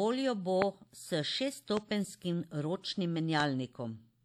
voljo bo s šeststopenjskim ročnim menjalnikom.